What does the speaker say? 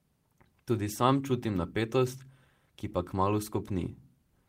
Tudi sam čutim napetost, ki pa kmalu skopni.